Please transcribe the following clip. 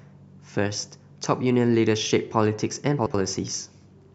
first top union leaders shape politics and policies